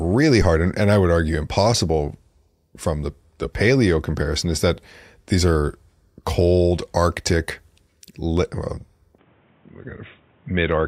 really hard, and, and I would argue impossible from the, the paleo comparison, is that these are cold Arctic, li- well, mid